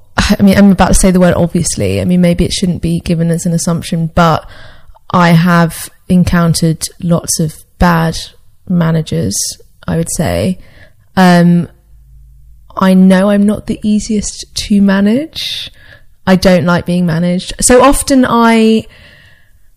I mean, I'm about to say the word obviously. I mean, maybe it shouldn't be given as an assumption, but I have encountered lots of bad managers, I would say. Um, I know I'm not the easiest to manage. I don't like being managed. So often I.